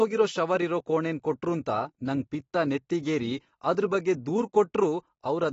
shower ಇರೋ ಕೋಣೆನ್ ಕೊಟ್ರೂಂತ ನಂಗ್ ಪಿತ್ತ ನೆತ್ತಿಗೇರಿ ಅದ್ರ್ ಬಗ್ಗೆ ದೂರ್ ಕೊಟ್ರೂ ಅವ್ರದ್ನ